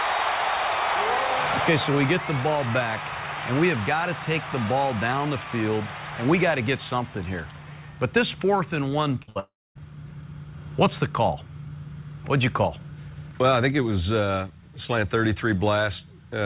Okay, so we get the ball back, and we have got to take the ball down the field, and we got to get something here. But this fourth and one play, what's the call? What'd you call? Well, I think it was uh, slant 33 blast.